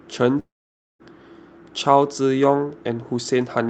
Chen Chow Chee Yong and Hussein